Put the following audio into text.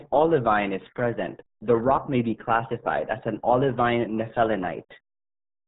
olivine is present, the rock may be classified as an olivine nephelinite.